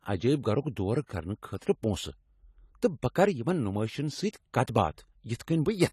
عجٲیب گھرُک دورٕ کرنہٕ خٲطرٕ پونٛسہٕ، تہٕ بہٕ کرٕ یِمن نمٲیشن سۭتۍ کتھ باتھ یتھ کٕنۍ بہٕ یژھہٕ